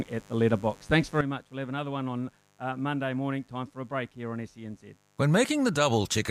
at the letterbox. Thanks very much. We'll have another one on uh, Monday morning. Time for a break here on SENZ. When making the double chicken